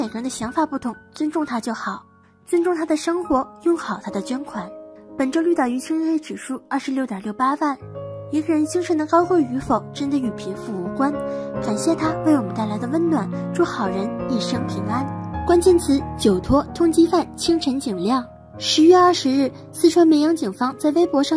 个人的想法不同，尊重他就好，尊重他的生活，用好他的捐款。本周绿岛余生日指数二十六点六八万。一个人精神的高贵与否，真的与贫富无关。感谢他为我们带来的温暖，祝好人一生平安。关键词：酒托、通缉犯、清晨景亮。十月二十日，四川绵阳警方在微博上